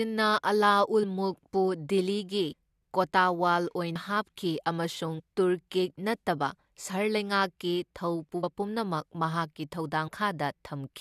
ꯑꯂꯥ ꯎꯜ ꯃꯨꯜꯛꯄꯨ ꯗꯤꯜꯂꯤꯒꯤ ꯀꯣꯇꯋꯥꯜ ꯑꯣꯏꯅ ꯍꯥꯞꯈꯤ, ꯑꯃꯁꯨꯡ ꯇꯨꯔꯀꯤꯛ ꯅꯠꯇꯕ ꯁꯍꯔ ꯂꯩꯉꯥꯛꯀꯤ ꯊꯧꯄꯨꯕ ꯄꯨꯝꯅꯃꯛ ꯃꯍꯥꯛꯀꯤ ꯊꯧꯗꯥꯡ ꯃꯈꯥꯗ ꯊꯝꯈꯤ꯫